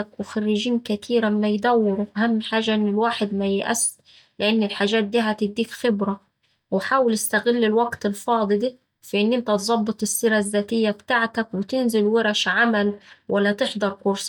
وخريجين كتير أما يدورو أهم حاجة إن الواحد مييأسش لكن الحاجات دي هتديك خبرة. وحاول استغل الوقت الفاضي ده في إن إنت تظبط السيرة الذاتية بتاعتك وتنزل ورش عمل ولا تحضر كورسات